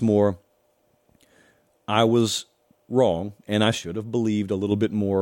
more, I was wrong, and I should have believed a little bit more,